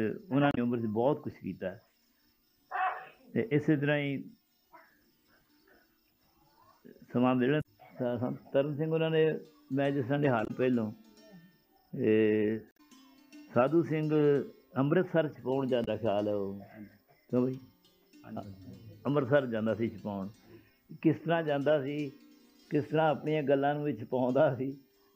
ਉਹਨਾਂ ਉਮਰ 'ਚ ਬਹੁਤ ਕੁਝ ਕੀਤਾ ਤੇ ਇਸੇ ਤਰ੍ਹਾਂ ਹੀ ਸਮਾਂ ਮਿਲਣ ਤਰਨ ਸਿੰਘ ਉਹਨਾਂ ਨੇ ਮੈਂ ਜਿਸ ਤਰ੍ਹਾਂ ਹਾਲਤ ਪਹਿਲਾਂ ਸਾਧੂ ਸਿੰਘ ਅੰਮ੍ਰਿਤਸਰ ਚ ਪਹੁੰਚ ਜਾਂਦਾ ਮੇਰਾ ਖਿਆਲ ਹੈ ਉਹ ਤਾਂ ਬਈ ਅੰਮ੍ਰਿਤਸਰ ਜਾਂਦਾ ਸੀ ਛਪਾਉਣ ਕਿਸ ਤਰ੍ਹਾਂ ਜਾਂਦਾ ਸੀ ਕਿਸ ਤਰ੍ਹਾਂ ਆਪਣੀਆਂ ਗੱਲਾਂ ਨੂੰ ਵਿੱਚ ਪਾਉਂਦਾ ਸੀ